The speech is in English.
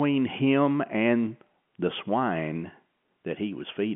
him and the swine that he was feeding